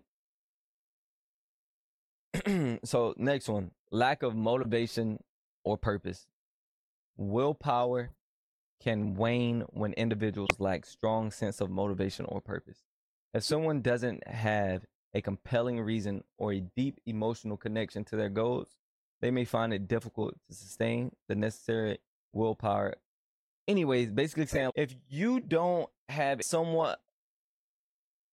so, next one lack of motivation or purpose. Willpower can wane when individuals lack strong sense of motivation or purpose. If someone doesn't have a compelling reason, or a deep emotional connection to their goals, they may find it difficult to sustain the necessary willpower. Anyways, basically saying if you don't have somewhat